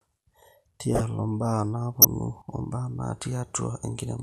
Taiolo imbaa naponu oombaa natii atua enkiremore